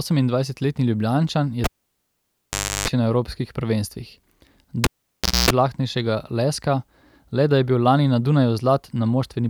Osemindvajsetletni Ljubljančan je odličje na evropskih prvenstvih, najžlahtnejšega leska, le da je bil lani na Dunaju zlat na moštveni